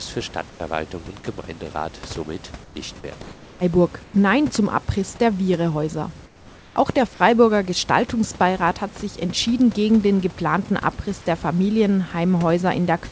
es für Stadtverwaltung und Gemeinderat somit nicht mehr. Freiburg. Nein zum Abriss der Vierehäuser. Auch der Freiburger Gestaltungsbeirat hat sich entschieden gegen den geplanten Abriss der Familienheimhäuser in der